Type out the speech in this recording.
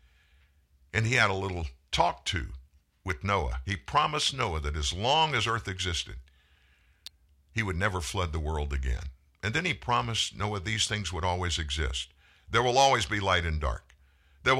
and he had a little talk to with Noah. He promised Noah that as long as earth existed, he would never flood the world again. And then he promised Noah these things would always exist. There will always be light and dark. There